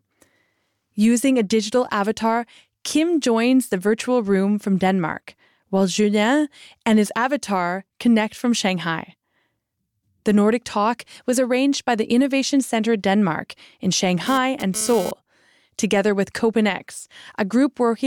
Using a digital avatar, Kim joins the virtual room from Denmark, while Julien and his avatar connect from Shanghai. The Nordic Talk was arranged by the Innovation Center Denmark in Shanghai and Seoul, together with CopenX, a group working